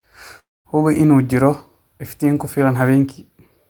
Hubi in uu jiro iftiin ku filan habeenkii.